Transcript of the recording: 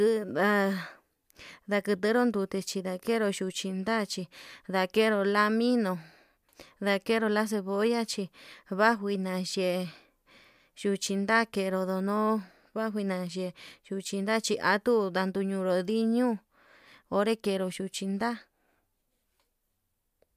nda'a chin nanguero ndute chi ndakenru nduchin nda'a, ndachi ndakenró lamino ndaknero la cebolla chí vanguina ye'e yuchin ndakenru nuno'o vanguina ye'e yuchinda chi atuu ndandu ndunrú niñuu onré kenru nduchin da'a.